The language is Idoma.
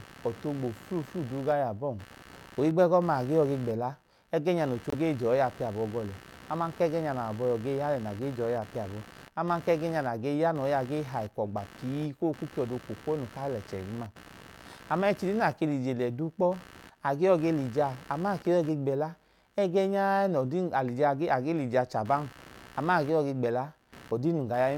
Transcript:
ọtugbo flaflun dun gaa yabọn ohigbe gọma age yọge gbela ẹgẹnya n’ọwọicho gee joyi a piagọ go le aman ke geenya nawo abọiyọ gee halẹ naa gee joyi a piabo aman kegenya nage ya noi a ge hai kwogbe pii koo ku p’iọdo bi kwokonel kalẹchẹnma. Aman echi duu na ke liye lẹ duu kpo, agee yoge l’ije a aman akeyọ ge gbela egeenyaa agee lije a chaban ama age yo ge gbẹla, ọdi nun gaa ya